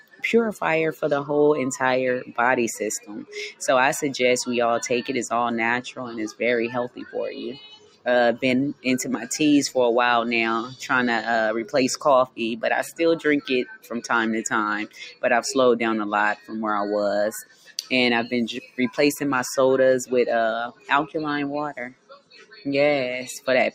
purifier for the whole entire body system. So I suggest we all take it. It's all natural and it's very healthy for you. Uh, been into my teas for a while now, trying to uh, replace coffee, but I still drink it from time to time. But I've slowed down a lot from where I was, and I've been replacing my sodas with uh, alkaline water. Yes, for that